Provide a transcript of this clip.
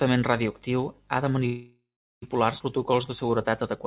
fortament radioactiu ha de manipular-se protocols de seguretat